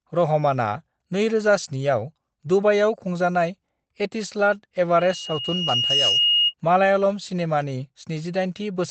रहमाना 2007 आव दुबाईआव खुंजानाय एतिसलात एवारेस्ट सावथुन बान्थायाव मालायालम सिनेमानि 78 थि